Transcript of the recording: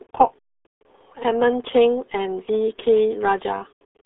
Kok Edmund Cheng and V K Rajah